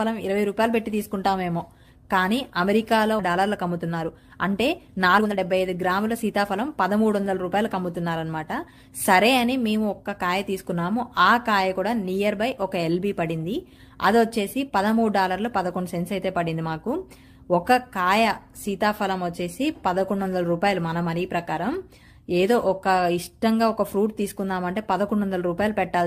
ఇరవై రూపాయలు పెట్టి తీసుకుంటామేమో కానీ అమెరికాలో డాలర్లకు అమ్ముతున్నారు అంటే నాలుగు వందల డెబ్బై ఐదు గ్రాముల సీతాఫలం పదమూడు వందల రూపాయలకు అమ్ముతున్నారనమాట సరే అని మేము ఒక్క కాయ తీసుకున్నాము ఆ కాయ కూడా నియర్ బై ఒక ఎల్బీ పడింది అది వచ్చేసి పదమూడు డాలర్లు పదకొండు సెన్స్ అయితే పడింది మాకు ఒక కాయ సీతాఫలం వచ్చేసి పదకొండు వందల రూపాయలు మన మనీ ప్రకారం ఏదో ఒక ఇష్టంగా ఒక ఫ్రూట్ తీసుకుందామంటే పదకొండు వందల రూపాయలు పెట్టాల్సి